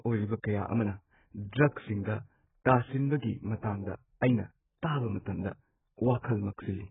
ꯑꯣꯏꯔꯤꯕ ꯀꯌꯥ ꯑꯃꯅ ꯗ꯭ꯔꯒꯁꯤꯡꯗ ꯇꯥꯁꯤꯟꯕꯒꯤ ꯃꯇꯥꯡꯗ ꯑꯩꯅ ꯇꯥꯕ ꯃꯇꯝꯗ ꯋꯥꯈꯜ ꯃꯛꯁꯤꯜꯂꯤ꯫